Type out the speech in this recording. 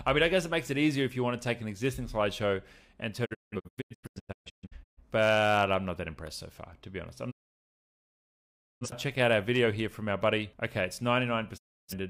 I mean, I guess it makes it easier if you want to take an existing slideshow and turn it into a vids presentation, but I'm not that impressed so far, to be honest. I'm check out our video here from our buddy. Okay, it's 99% rendered.